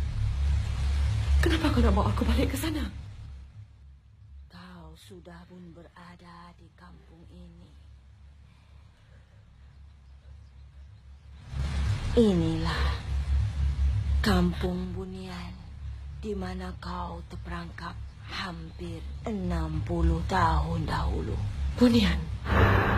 Kenapa kau nak bawa aku balik ke sana? Kau sudah pun berada di kampung ini. Inilah kampung Bunian di mana kau terperangkap hampir enam puluh tahun dahulu. Bunian.